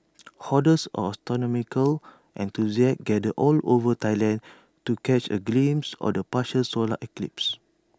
hordes of astronomical enthusiasts gathered all over Thailand to catch A glimpse of the partial solar eclipse